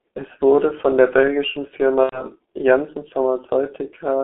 Es wurde von der belgischen Firma Janssen Pharmaceutica